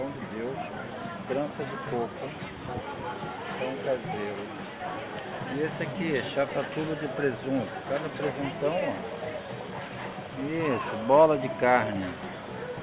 pão de Deus, trança de coco, pão caseiro. E esse aqui, chapa tudo de presunto, cada presuntão, ó. Isso, bola de carne.